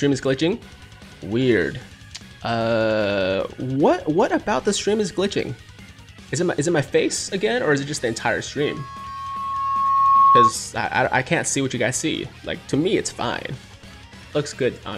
stream is glitching. Weird. Uh, what what about the stream is glitching? Is it my is it my face again, or is it just the entire stream? Because I, I, I can't see what you guys see. Like to me, it's fine. Looks good on